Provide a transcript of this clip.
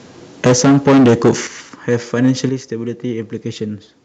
at some point they could have financially stability implications